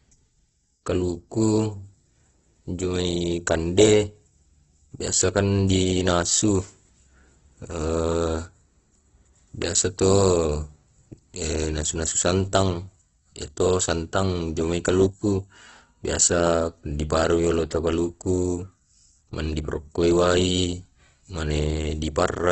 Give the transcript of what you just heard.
kaluku, joi kande biasakan dinasu, biasato nasu nasu santan, diparukitu yolokaluku, nai parokkoi wai, mani diparra